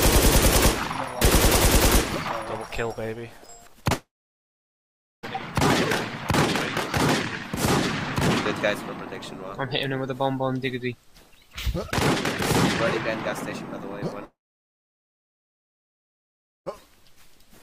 Double kill, baby. Good guys for protection one. I'm hitting him with a bomb bomb diggity. Running gun gas station by the way. Alright, I'm,